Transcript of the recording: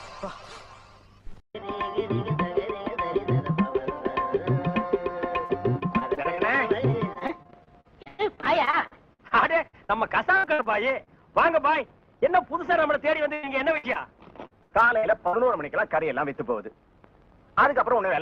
நம்ம கசாப் கடை பாய் வாங்க பாய் என்ன புதுசா நம்மளை தேடி வந்திருக்கீங்க என்ன விஷயம் காலையில பதினோரு மணிக்கெல்லாம் கறி எல்லாம் வித்து போகுது அதுக்கப்புறம் ஒண்ணு வேலை